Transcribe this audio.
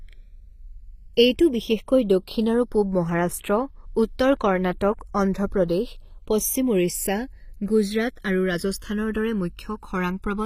এইটো বিশেষকৈ দক্ষিণ আৰু পূৱ মহাৰাষ্ট্ৰ, উত্তৰ কৰ্ণাটক, অন্ধ্ৰ প্ৰদেশ, পশ্চিম উৰিষ্যা, গুজৰাট আৰু ৰাজস্থানৰ দৰে মুখ্য খৰাং প্ৰৱণ